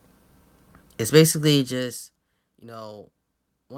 it's basically just, you know, one